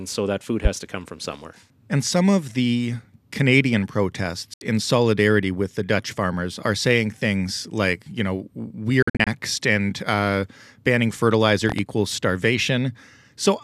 and so that food has to come from somewhere. And some of the Canadian protests in solidarity with the Dutch farmers are saying things like, you know, we're next and uh, banning fertilizer equals starvation. So,